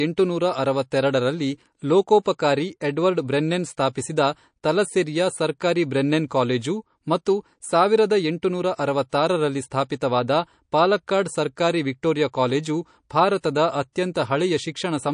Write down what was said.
ಎಂಟುನೂರ ಅರವತ್ತೆರಡರಲ್ಲಿ, ಲೋಕೋಪಕಾರಿ ಎಡ್ವರ್ಡ್ ಬ್ರೆನ್ನೆನ್ ಸ್ಥಾಪಿಸಿದ ತಲಸ್ಸೆರಿಯ ಸರ್ಕಾರಿ ಬ್ರೆನ್ನೆನ್ ಕಾಲೇಜು ಮತ್ತು ಸಾವಿರದ ಎಂಟುನೂರ ಅರವತ್ತಾರರಲ್ಲಿ ಸ್ಥಾಪಿತವಾದ ಪಾಲಕ್ಕಾಡ್ ಸರ್ಕಾರಿ ವಿಕ್ಟೋರಿಯಾ ಕಾಲೇಜು ಭಾರತದ ಅತ್ಯಂತ ಹಳೆಯ ಶಿಕ್ಷಣ